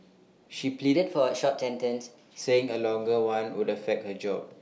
she pleaded for A short sentence saying A longer one would affect her job